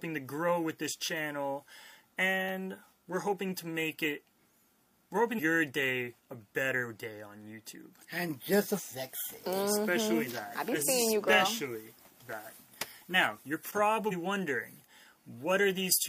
to grow with this channel, and we're hoping to make it we're hoping your day a better day on YouTube. And just a sexy. Mm-hmm. Especially that. I've been seeing you, girl. Especially that. Now, you're probably wondering, what are these two